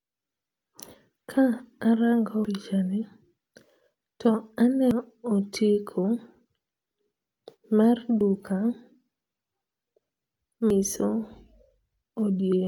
Ka arango pichani to aneno otiko mar duka manyiso odiochieng'